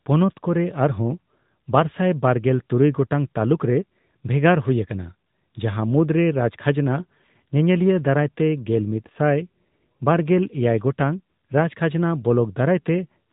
ᱯᱚᱱᱚᱛ ᱠᱚᱨᱮ ᱟᱨᱦᱚᱸ ᱵᱟᱨᱥᱟᱭ ᱵᱟᱨᱜᱮᱞ ᱛᱩᱨᱩᱭ ᱜᱚᱴᱟᱝ ᱛᱟᱞᱩᱠ ᱨᱮ ᱵᱷᱮᱜᱟᱨ ᱦᱩᱭ ᱟᱠᱟᱱᱟ, ᱡᱟᱦᱟᱸ ᱢᱩᱫᱽᱨᱮ ᱨᱟᱡᱠᱷᱟᱡᱱᱟ ᱧᱮᱧᱮᱞᱤᱭᱟᱹ ᱫᱟᱨᱟᱭ ᱛᱮ ᱜᱮᱞᱢᱤᱛ ᱥᱟᱭ ᱵᱟᱨᱜᱮᱞ ᱮᱭᱟᱭ ᱜᱚᱴᱟᱝ ᱨᱟᱡᱠᱷᱟᱡᱱᱟ ᱵᱚᱞᱚᱠ ᱫᱟᱨᱟᱭ ᱛᱮ